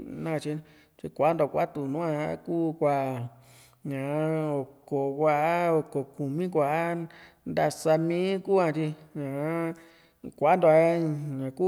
nakatye ni kuantua kuatu nùù´a a kuu kúa ñaa oko kúa a oko kumi kúa a ntasa mii kúaa tyi ñaa kuantua ña